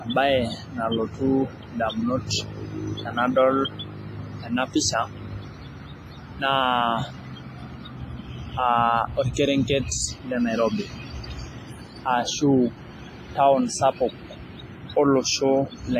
embae nalotu ndamunot anadol enapisha na aa orkerenket le nairobi ashubtaun sapuk olosho le